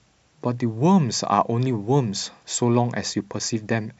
but the worms are only worms so long as you perceive them